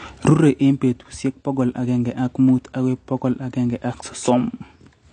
rurei eng' putusyek pokol agenge ak muut agoi pokol agenge ak sosom.